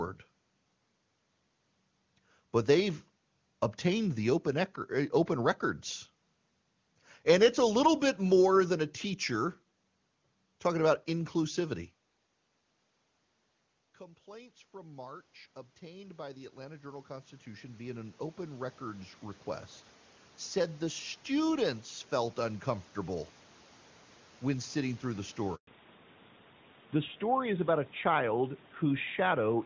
But they've obtained the open, uh, open records and it's a little bit more than a teacher talking about inclusivity. Complaints from March obtained by the Atlanta Journal Constitution via an open records request said the students felt uncomfortable when sitting through the story. The story is about a child whose shadow